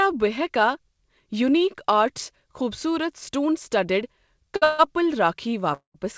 بہٕ ہٮ۪کا unique arts خوٗبصوٗرت سٹون صتڈڈ کپٕل راکھی واپس